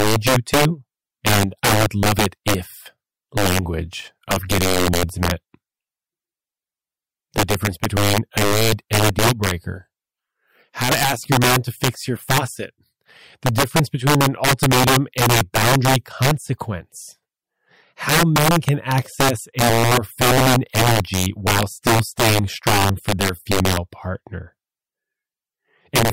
need you to and I would love it if language of getting your needs met. The difference between a need and a deal breaker how to ask your man to fix your faucet, the difference between an ultimatum and a boundary consequence, how men can access a more feminine energy while still staying strong for their female partner. And